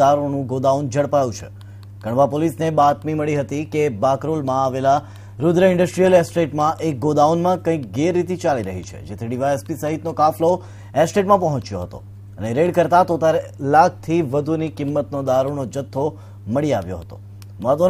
દારૂનું ગોદાઉન ઝડપાયું છે કણવા પોલીસને બાતમી મળી હતી કે બાકરોલમાં આવેલા રુદ્ર ઇન્ડસ્ટ્રીયલ એસ્ટેટમાં એક ગોદાઉનમાં કંઈક ગેરરીતિ ચાલી રહી છે જેથી ડીવાયએસપી સહિતનો કાફલો એસ્ટેટમાં પહોંચ્યો હતો અને રેડ કરતા તોતાર લાખથી વધુની કિંમતનો દારૂનો જથ્થો મળી આવ્યો હતો મહત્વનું